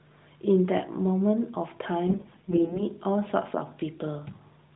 in that moment of time we meet all sorts of people